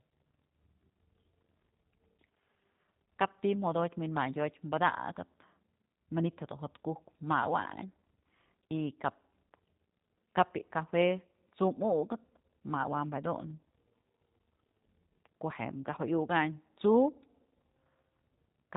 Kap ti'i jodotyë wi'inmandyotë padakët manytë jedun jo¿ot ku'uk mawayn y kap, kap bi'i cajue t'su mukëp mawa'am jedun ko'o je'e cajue iukayn t'su